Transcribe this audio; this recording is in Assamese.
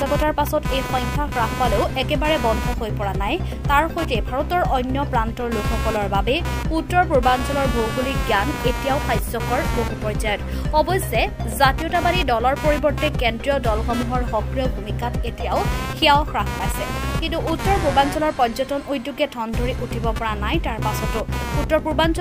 সজাগতাৰ পাছত এই সংখ্যা হ্ৰাস পালেও একেবাৰে বন্ধ হৈ পৰা নাই তাৰ সৈতে ভাৰতৰ অন্য প্ৰান্তৰ লোকসকলৰ বাবে উত্তৰ পূৰ্বাঞ্চলৰ ভৌগোলিক জ্ঞান এতিয়াও হাস্যকৰ বহু পৰ্যায়ত অৱশ্যে জাতীয়তাবাদী দলৰ পৰিৱৰ্তে কেন্দ্ৰীয় দলসমূহৰ সক্ৰিয় ভূমিকাত এতিয়াও সেয়াও হ্ৰাস পাইছে কিন্তু উত্তৰ পূৰ্বাঞ্চলৰ পৰ্যটন উদ্যোগে ধন ধৰি উঠিব পৰা নাই তাৰ পাছতো উত্তৰ পূৰ্বাঞ্চলৰ